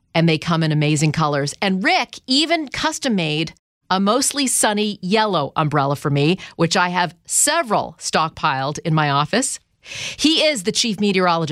and they come in amazing colors. And Rick even custom made a mostly sunny yellow umbrella for me, which I have several stockpiled in my office. He is the chief meteorologist